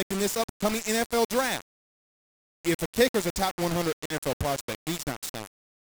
in this upcoming NFL draft. If a kicker's a top 100 NFL prospect, he's not staying.